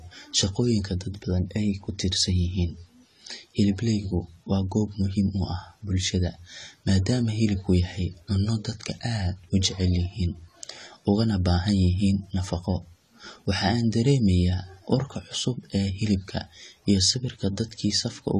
shaqooyinka dad badan ay ku tiirsan yihiin. Hilibleeygu waa goob muhiim u ah bulshada maadaama hilibku yahay cunno dadka aad u jecel yihiin uguna baahan yihiin nafaqo. Waxa aan dareemayaa urka cusub ee hilibka iyo sawirka dadkii safka